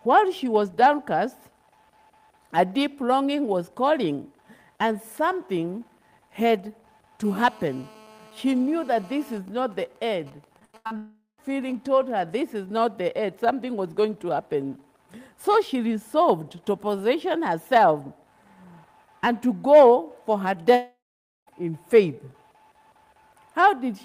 While she was downcast, a deep longing was calling, and something had to happen. She knew that this is not the end. Her feeling told her this is not the end. Something was going to happen. So she resolved to position herself and to go for her destiny in faith. How did